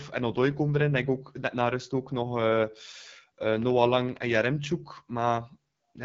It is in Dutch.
en Odoi komen erin. Denk ook net na rust ook nog eh, eh, Noah Lang en Jaremchuk. Maar ja,